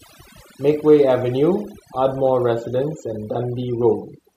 Makeway Avenue Ardmore Residence and Dundee Road